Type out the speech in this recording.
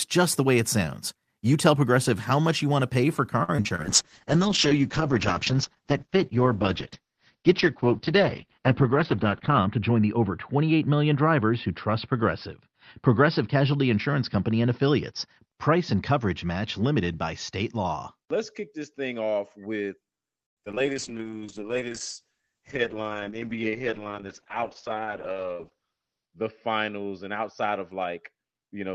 just the way it sounds. You tell Progressive how much you want to pay for car insurance, and they'll show you coverage options that fit your budget. Get your quote today at progressive.com to join the over 28 million drivers who trust Progressive. Progressive Casualty Insurance Company and Affiliates. Price and coverage match limited by state law. Let's kick this thing off with the latest news, the latest headline, NBA headline that's outside of the finals and outside of like you know